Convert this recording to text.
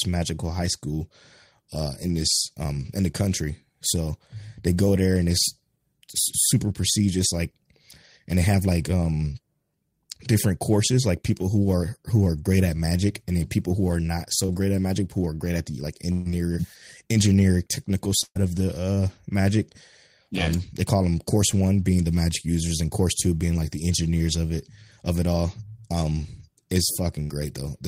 magical high school uh, in this um, in the country. So they go there and it's super prestigious. Like, and they have like um different courses like people who are who are great at magic and then people who are not so great at magic who are great at the like engineer engineering technical side of the uh magic yeah. Um, they call them course one being the magic users and course two being like the engineers of it of it all um it's fucking great though